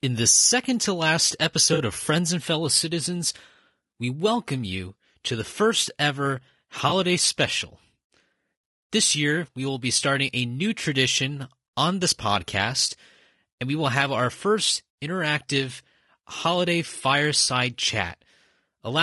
In the second to last episode of Friends and Fellow Citizens, we welcome you to the first ever holiday special. This year, we will be starting a new tradition on this podcast, and we will have our first interactive holiday fireside chat,